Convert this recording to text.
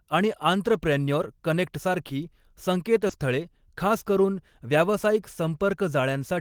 आणि आंत्रप्रेन्योर कनेक्टसारखी संकेतस्थळे, खास करून व्यावसायिक संपर्कजाळ्यांसाठी